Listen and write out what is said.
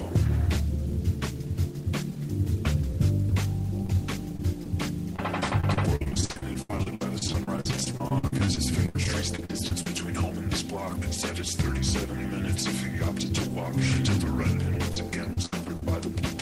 sunrise and smog As his fingers trace the distance between home and this block That said it's 37 minutes if he opted to walk Till the red pin once again was covered by the blue